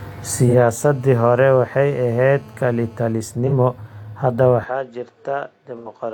Siyaasaddii hore waxay ahayd kalitalisnimo. Hadda waxaa jirta